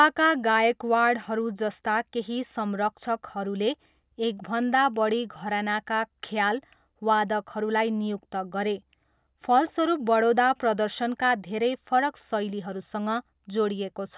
गायकवाडहरू जस्ता केही संरक्षकहरूले एकभन्दा बढी घरानाका ख्याल वादकहरूलाई नियुक्त गरे। फलस्वरूप बडोदा प्रदर्शनका धेरै फरक शैलीहरूसँग जोडिएको